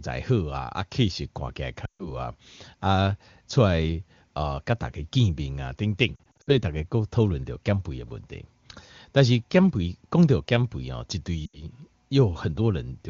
材好啊，啊，气息起来较啊，啊，出来呃，甲大家见面啊，等等，所以大家够讨论着减肥的问题。但是减肥讲到减肥哦，一对。有很多人就